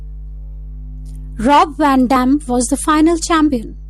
Rob Van Dam was the final champion.